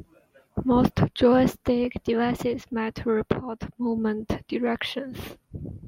Most joystick-devices might report movement directions.